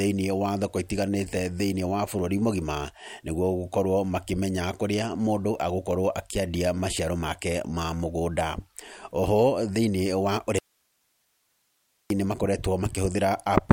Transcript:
thĩiniĩ wa thoko itiganĩte thĩiniĩ wa bũrũri mũgima, nĩguo gũkorwo makĩmenya kũrĩa mũndũ agũkorwo akĩendia maciaro make ma mũgũnda. O ho thĩiniĩ wa ũrĩmi, nĩ makoretwo makĩhũthĩra app